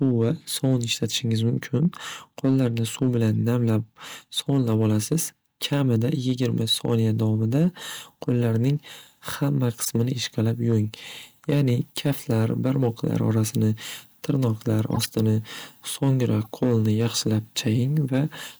suv va sovun ishlatishingiz mumkin qo'llarni suv bilan namlab sovunlab olasiz kamida yigirma soniya davomida qo'llarning hamma qismini ishqalab yuving ya'ni kaftlar barmoqlar orasini tirnoqlar ostini so'ngra qo'lni yaxshilab chaying va